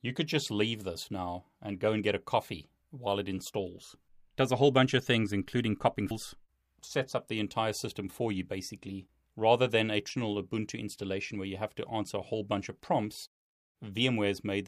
You could just leave this now and go and get a coffee while it installs. It does a whole bunch of things, including copying files, sets up the entire system for you, basically, rather than a traditional Ubuntu installation where you have to answer a whole bunch of prompts. VMware has made